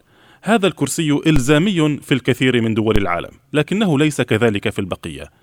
هذا الكرسي إلزامي في الكثير من دول العالم، لكنه ليس كذلك في البقية.